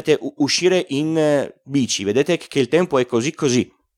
dovete uscire in eh, bici, vedete che il tempo è così così,